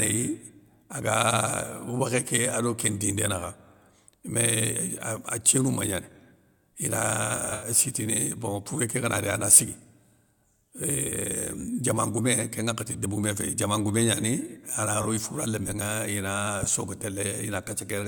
gnanéy aga wokhé ké, ado kén ndindé nakha, mé a thiénou ma gnani ina a sitini bon fouré ké gana ri ana sigui, ééuuuhhh diama goumé, kén ŋwakhati débgoumé fé, diaman ngoumé gnani ana ro i foura lémé nŋa, ina soka télé ina kathué ké raga